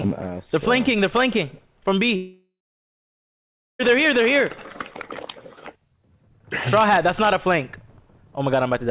They're flanking, they're flanking. From B. they're here, they're here. Straw hat, that's not a flank. Oh my god, I'm about to